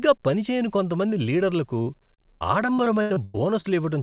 పనిచేయని కొంతమంది లీడర్లకు ఆడంబరమైన బోనస్లు ఇవ్వటం